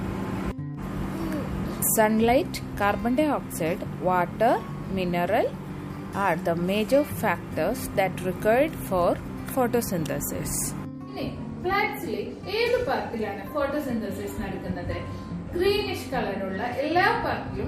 sunlight carbon dioxide water mineral are the major factors that required for photosynthesis ഏത് പാർട്ടിലാണ് photosynthesis നടക്കുന്നത് greenish കളറുള്ള എല്ലാ പാർട്ടിലും